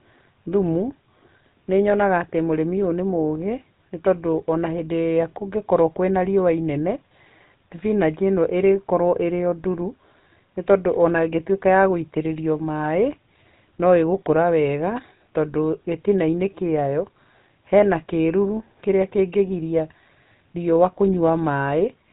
thumu, nĩnyonaga atĩ mũrĩmi ũyũ nĩ mũgĩ, nĩ tondũ ona hĩndĩ ĩrĩa kũngĩkorwo kwĩna riũa inene, thibinanji ĩno ĩrĩkorwo ĩrĩ o nduru, nĩ tondũ ona ĩngĩtuĩka ya gũitĩrĩrio maĩ, no ĩgũkũra wega, tondũ gĩtina-inĩ kĩayo hena kĩruru kĩrĩa kĩngĩgiria riũa kũnyua maĩ,